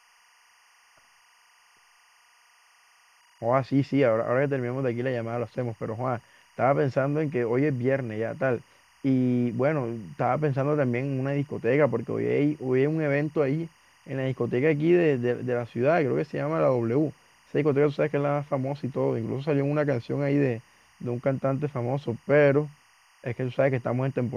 Joa, sí, sí, ahora, ahora que terminamos de aquí la llamada lo hacemos, pero Juan, estaba pensando en que hoy es viernes ya, tal. Y bueno, estaba pensando también en una discoteca, porque hoy hay, hoy hay un evento ahí en la discoteca aquí de, de- de la ciudad, creo que se llama la W. Esa discoteca tú sabes que es la más famosa y todo, incluso salió una canción ahí de, de un cantante famoso, pero es que tú sabes que estamos en temporada